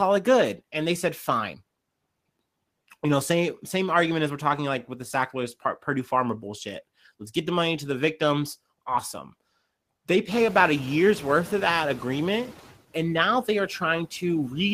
call it good. And they said, fine. You know, same same argument as we're talking like with the Sackler's Purdue Pharma bullshit. Let's get the money to the victims. Awesome. They pay about a year's worth of that agreement, and now they are trying to